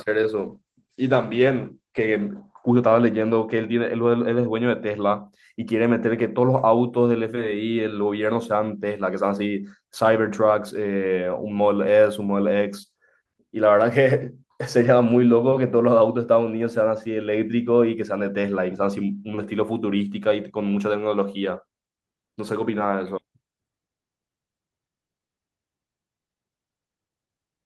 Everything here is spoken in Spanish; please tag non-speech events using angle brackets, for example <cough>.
hacer eso. Y también que justo estaba leyendo que él, tiene, él, él es dueño de Tesla y quiere meter que todos los autos del FDI, del gobierno, sean Tesla, que sean así Cybertrucks, eh, un Model S, un Model X. Y la verdad que <laughs> sería muy loco que todos los autos de Estados Unidos sean así eléctricos y que sean de Tesla y que sean así un estilo futurística y con mucha tecnología. No sé qué opinas de eso.